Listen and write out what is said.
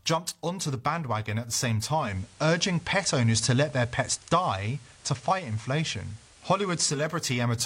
jumped onto the bandwagon at the same time, urging pet owners to let their pets die to fight inflation. Hollywood celebrity Emma